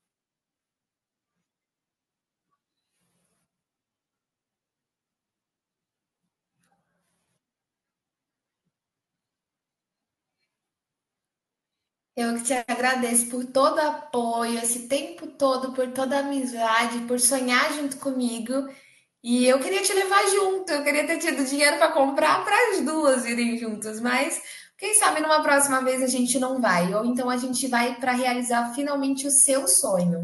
Eu que te agradeço por todo o apoio, esse tempo todo, por toda a amizade, por sonhar junto comigo. E eu queria te levar junto. Eu queria ter tido dinheiro para comprar para as duas irem juntas, mas quem sabe numa próxima vez a gente não vai, ou então a gente vai para realizar finalmente o seu sonho.